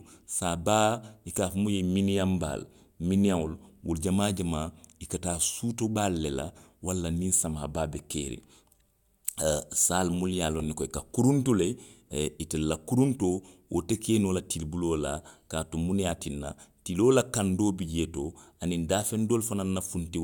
saa baa, i ka a fo muŋ ye miniyaŋ baalu, miniyaŋolu, wolu jamaa jamaa, i ka taa suutoo baalu le la, walla niŋ samaa baa be keeriŋ. Oo, saalu munnu ye a loŋ ko i ka kuruntu le, ee, itelu la kuruntoo, wo te ke noo la tilibiloo la kaatu muŋ ne ye a tinna, tiloo la kandoo bi jee to. aniŋ daafeŋ doolu fanaŋ na funti